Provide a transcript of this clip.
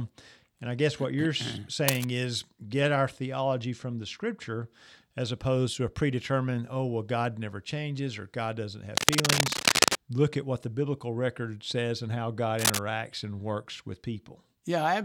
And I guess what you're saying is get our theology from the scripture as opposed to a predetermined, oh, well, God never changes or God doesn't have feelings. Look at what the biblical record says and how God interacts and works with people. Yeah,